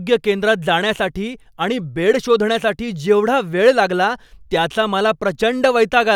केंद्रात जाण्यासाठी आणि बेड शोधण्यासाठी जेवढा वेळ लागला त्याचा मला प्रचंड वैताग